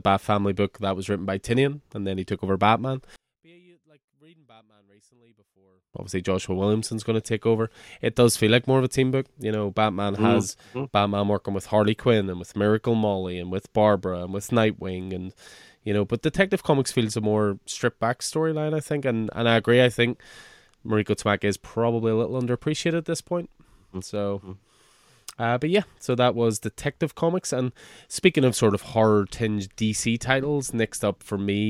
Bat Family book that was written by Tynion and then he took over Batman. But yeah, you like reading Batman recently before obviously Joshua Williamson's going to take over. It does feel like more of a team book. You know, Batman mm-hmm. has mm-hmm. Batman working with Harley Quinn and with Miracle Molly and with Barbara and with Nightwing and you know, but Detective Comics feels a more stripped back storyline, I think, and and I agree. I think Mariko Tamaki is probably a little underappreciated at this point. so, mm-hmm. uh, but yeah, so that was Detective Comics. And speaking of sort of horror tinged DC titles, next up for me